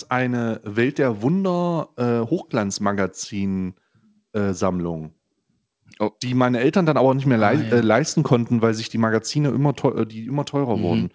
eine Welt der Wunder äh, Hochglanzmagazin-Sammlung. Äh, oh. Die meine Eltern dann aber nicht mehr ah, ja. äh, leisten konnten, weil sich die Magazine immer, teuer, äh, die immer teurer mhm. wurden.